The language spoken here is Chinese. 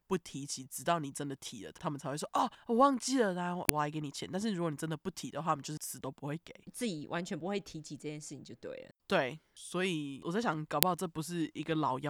不提起，直到你真的提了，他们才会说哦，我忘记了，然后我还给你钱。但是如果你真的不提的话，他们就是死都不会给，自己完全不会提起这件事情就对了。对，所以我在想，搞不好这不是一个老妖